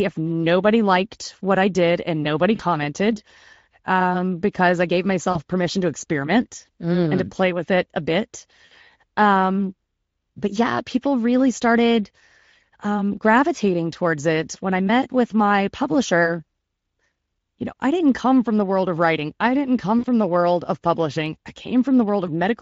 if nobody liked what I did and nobody commented, um, because I gave myself permission to experiment mm. and to mm. play with it a bit. Um, but yeah, people really started um, gravitating towards it. When I met with my publisher, you know, I didn't come from the world of writing. I didn't come from the world of publishing. I came from the world of medical